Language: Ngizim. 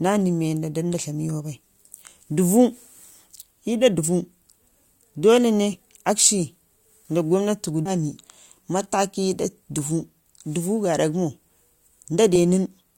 naa nən wanda da dlamiwa bai ii da dəvuu dole ne akshi gwamnatigu dami mataki ii ɗak dəvuu dəvuu gaada gəmo nda dee nən